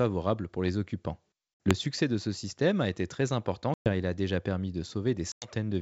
favorable pour les occupants. Le succès de ce système a été très important car il a déjà permis de sauver des centaines de